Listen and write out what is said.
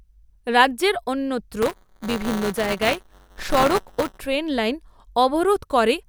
রাজ্যের, অন্যত্র বিভিন্ন জায়গায় সড়ক, ও ট্রেন লাইন, অবরোধ করে,